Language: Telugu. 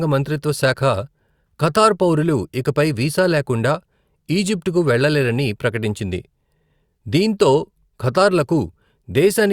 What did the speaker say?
మంత్రిత్వ శాఖ ఖతార్ పౌరులు ఇకపై వీసా లేకుండా ఈజిప్ట్కు వెళ్లలేరని ప్రకటించింది, దీంతో ఖతార్లకు దేశానికి